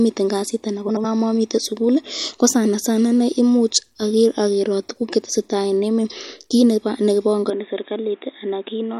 imuch agerot tukuk chetesetai eng emet, kit nebongani srikalit